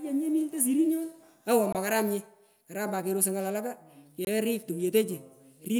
anyi milutoi shirini awo makaramnye karam pat kerosoi ngal walaka keruk tukuchetechi